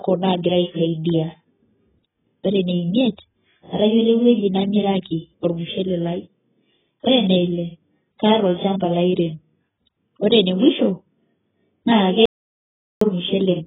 naagira aisaidia ore ,eneimiet atayiolo entoki naamiraki olmusshele lai. ore eneile kaata olchampa laire. Ore ene musho naa keeta olmusshele